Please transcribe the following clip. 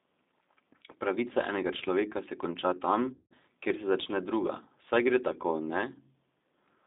Pravica enega človeka se konča tam, kjer se začne druga, saj gre tako, ne?